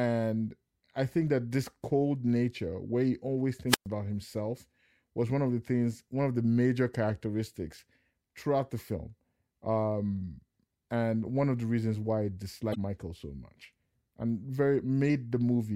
and I think that this cold nature, where he always thinks about himself, was one of the things, one of the major characteristics throughout the film. Um, and one of the reasons why I dislike Michael so much, and very made the movie